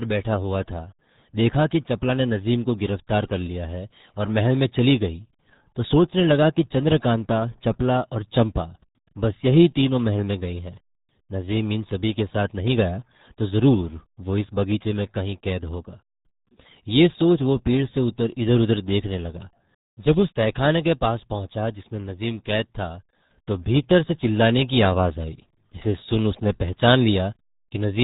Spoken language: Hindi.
बैठा हुआ था देखा कि चपला ने नजीम को गिरफ्तार कर लिया है और महल में चली गई तो सोचने लगा कि चंद्रकांता चपला और चंपा बस यही तीनों महल में गई हैं नजीम इन सभी के साथ नहीं गया तो ज़रूर वो इस बगीचे में कहीं कैद होगा ये सोच वो पेड़ से उतर इधर उधर देखने लगा जब उस तहखाने के पास पहुंचा जिसमें नजीम कैद था तो भीतर से चिल्लाने की आवाज़ आई जिसे सुन उसने पहचान लिया कि नजीम